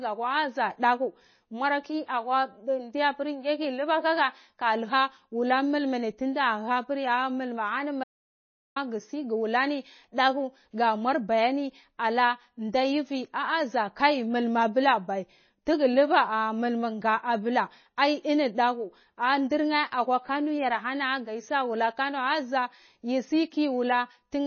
tuha wula mulmul ni tuna ha pri mul mol gu si ka wula ani dako gha mvar boyani alanda aivi ah ah nda mol mul abola abai taga laba mulmul nga abola ai ini daka aha ndur nheh akwa kano yar gai sa wala kanu wai ai za yi si ki wala